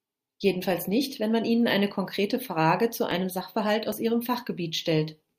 Jedenfalls nicht, wenn man ihnen eine konkrete Frage zu einem Sachverhalt aus ihrem Fachgebiet stellt.